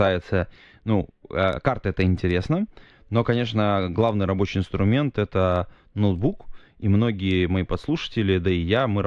касается, ну, э, карты это интересно, но, конечно, главный рабочий инструмент это ноутбук, и многие мои подслушатели, да и я, мы